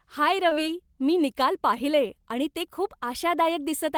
हाय रवी, मी निकाल पाहिले आणि ते खूप आशादायक दिसत